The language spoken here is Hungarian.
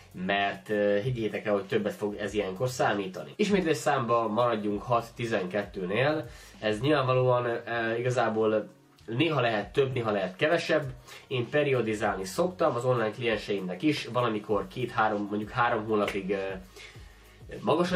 mert higgyétek el, hogy többet fog ez ilyenkor számítani. Ismét számba maradjunk 6-12-nél, ez nyilvánvalóan e, igazából néha lehet több, néha lehet kevesebb. Én periodizálni szoktam az online klienseimnek is, valamikor két-három, mondjuk három hónapig magasabb